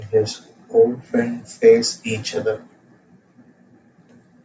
his old friend face each other.